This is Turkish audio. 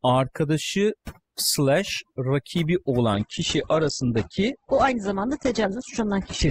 arkadaşı slash rakibi olan kişi arasındaki o aynı zamanda tecavüze suçlanan kişi.